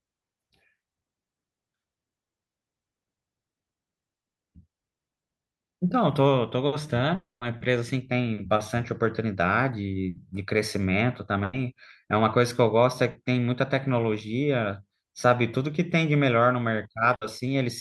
Então, eu tô, tô gostando, uma empresa assim que tem bastante oportunidade de crescimento também. É uma coisa que eu gosto é que tem muita tecnologia, sabe? Tudo que tem de melhor no mercado, assim, eles